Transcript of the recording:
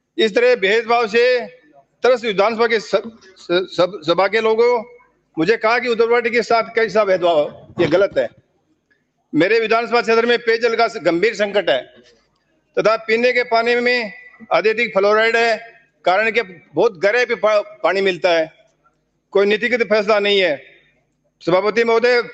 इस तरह भेदभाव से तरस विधानसभा के सभा के लोगों मुझे कहा कि उद्धव पार्टी के साथ कैसा भेदभाव हो ये गलत है मेरे विधानसभा क्षेत्र में पेयजल का गंभीर संकट है तथा पीने के पानी में अत्यधिक फ्लोराइड है कारण के बहुत गहरे भी पानी मिलता है कोई नीतिगत फैसला नहीं है सभापति महोदय